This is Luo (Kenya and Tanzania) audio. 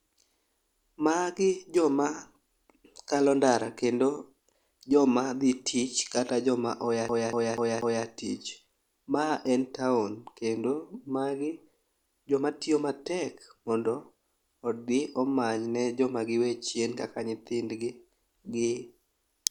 Magi joma kalo ndara kendo joma dhi tich kata joma oya tich. Ma en town kendo magi joma tiyo matek mondo odhi omanyne joma giwe chien kaka nyithindgi gi